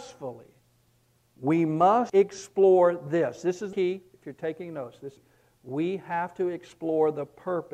we must explore this. This is key. If you're taking notes, this We have to explore the purpose